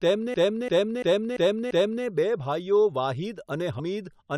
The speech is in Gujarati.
તેમને બે ભાઈઓ વાહિદ અને હમીદ